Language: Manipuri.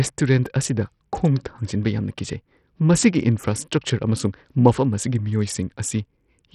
ꯔꯦꯁꯇꯨꯔꯦꯟꯠ ꯑꯁꯤꯗ ꯈꯣꯡ ꯊꯥꯡꯖꯤꯟꯕ ꯌꯥꯝꯅ ꯀꯤꯖꯩ꯫ ꯃꯁꯤꯒꯤ ꯏꯟꯐ꯭ꯔꯥꯁ꯭ꯇ꯭ꯔꯛꯆꯔ ꯑꯃꯁꯨꯡ ꯃꯐꯝ ꯑꯁꯤꯒꯤ ꯃꯤꯑꯣꯏꯁꯤꯡ ꯑꯁꯤ